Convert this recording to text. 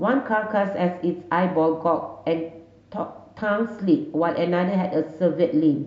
one carcass has its eyeball gorge and tongue slit while another had a severe limb